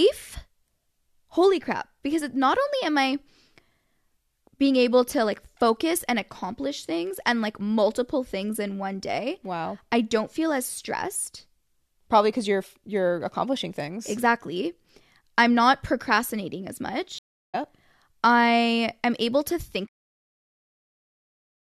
holy crap, because it, not only am I being able to like focus and accomplish things and like multiple things in one day. Wow. I don't feel as stressed. Probably cuz you're you're accomplishing things. Exactly I'm not procrastinating as much. Yep. I am able to think about things in a much more logical